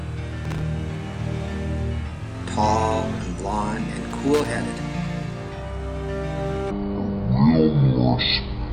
Tall and blond and cool headed. A real Norseman.